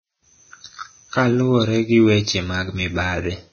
Kaluwore gi weche mag mibadhi